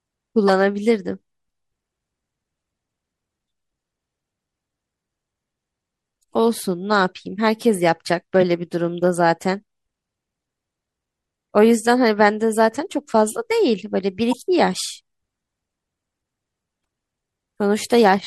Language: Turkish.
kullanabilirdim. Olsun ne yapayım herkes yapacak böyle bir durumda zaten. O yüzden hani bende zaten çok fazla değil böyle 1-2 yaş. Sonuçta